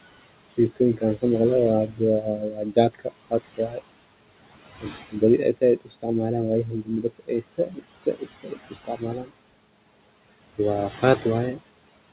Sheekoyinka an kamaqle wa jaadka ama qaadka waye badii ey dadka uistacmalan wayahan dambe dadka ey said uisticmalan, wa qaad waye